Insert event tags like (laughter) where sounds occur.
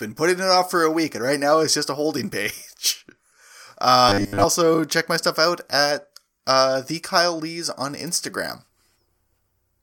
been putting it off for a week, and right now it's just a holding page. (laughs) Uh, you can also check my stuff out at uh, the Kyle Lees on Instagram.